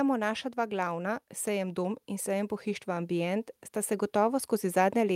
naša dva glavna, sejem Dom in sejem pohištva Ambient, sta se gotovo skozi zadnja leta